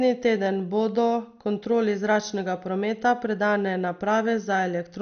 teden bodo kontroli zračnega prometa predane naprave za